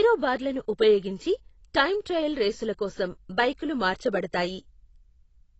ఏరో బార్లను ఉపయోగించి, time trial రేసుల కోసం బైకులు మార్చబడతాయి.